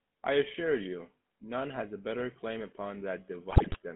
I assure you, none has a better claim upon that device than